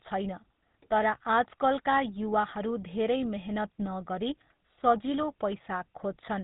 छैन तर आजकलका युवाहरू धेरै मेहनत नगरी सजिलो पैसा खोज्छन्।